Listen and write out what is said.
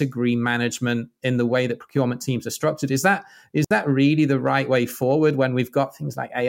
management in the way that procurement teams are structured. Is that is that really the right way forward when we've got things like